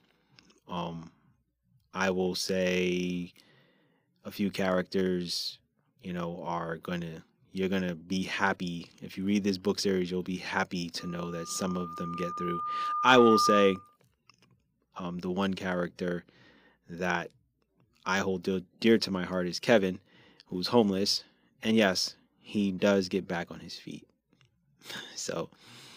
Um, I will say a few characters, you know, are going to, you're going to be happy. If you read this book series, you'll be happy to know that some of them get through. I will say um, the one character that I hold dear to my heart is Kevin, who's homeless. And yes, he does get back on his feet. so